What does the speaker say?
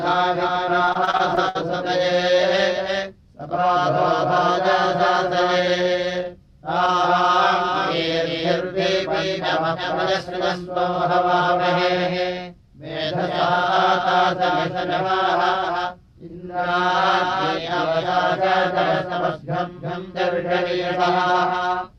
सपाधो वाजसातये भिर्विवन्यवप्रजस्वन्दोहवामेहे मेधसा दासनिष्व इन्द्राग्ने अवसागतमस्मभ्यम् दर्शणीसः